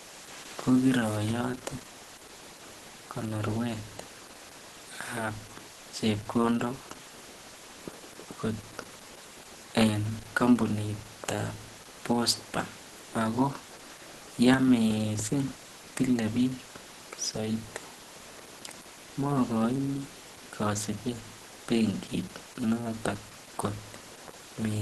Ko kiroyote konorwetab chepkondok en kombunitab Post bank ak ko yaa mising tilee biik soiti, mokoini kosibet benkinoton kot